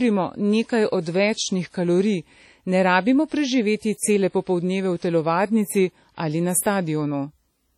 nekaj odvečnih kalorij ne rabimo preživeti cele popoldneve v telovadnici ali na stadionu.